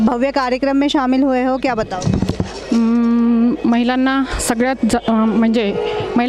भव्य कार्यक्रम में शामिल हुए हो क्या बताओ हम्म, महिला सगळ्यात ज महिला